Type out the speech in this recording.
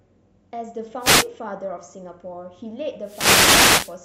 as the founding father of Singapore he laid the foundation for